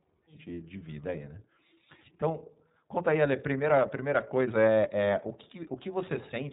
de, de vida aí, né? Então, Conta aí, Ale, primeira, primeira coisa é, é o, que, o que você sente